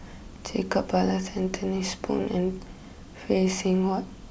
Jacob Ballas Anthony's Poon and Phay Seng Whatt